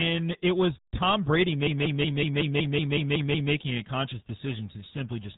And it was Tom Brady making a conscious decision to simply just